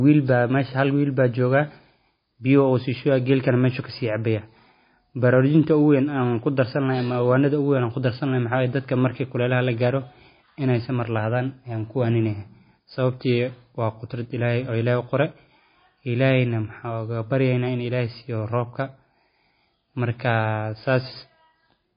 wiil ayaa jooga geel meeshaas ayuu biya kacabi haayan waxaan ujeeda beer waan kahelaa dirta soo baxdo waa ubax soo baxay bilic ayeey ledahay marka waa sheey aad muhiim u ah oo lagu soo bandige xog aruurin cilmiya casri loo isticmaala sababo badan.